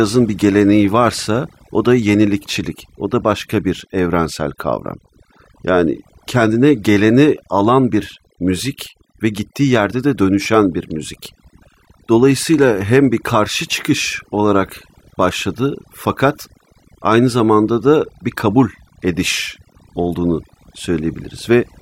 cazın bir geleneği varsa o da yenilikçilik. O da başka bir evrensel kavram. Yani kendine geleni alan bir müzik ve gittiği yerde de dönüşen bir müzik. Dolayısıyla hem bir karşı çıkış olarak başladı fakat aynı zamanda da bir kabul ediş olduğunu söyleyebiliriz ve